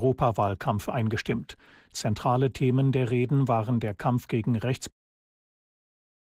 Europawahlkampf eingestimmt. Zentrale Themen der Reden waren der Kampf gegen Rechtspopulismus, der Krieg